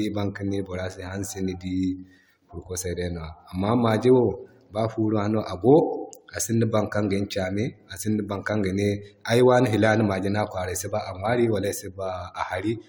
dii baŋ kan ne bora se hansi ni dii ina kwasay day nwa. Amma mage wo baday fu ra no ago asinda boro kan gin kyame asinda boro kan gine ay wane filana mage no a kwara ay si ba a ŋwari, ay si ba a hari